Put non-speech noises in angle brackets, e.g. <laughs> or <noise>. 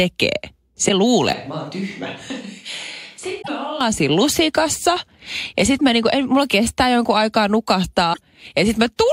tekee. Se luulee, mä oon tyhmä. <laughs> sitten me ollaan siinä lusikassa ja sitten mä niinku, en, mulla kestää jonkun aikaa nukahtaa. Ja sitten mä